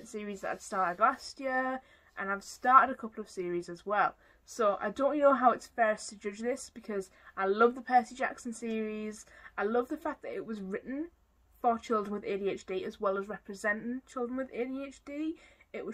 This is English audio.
series that I'd started last year, and I've started a couple of series as well. So I don't know how it's fair to judge this because I love the Percy Jackson series. I love the fact that it was written for children with ADHD as well as representing children with ADHD. It was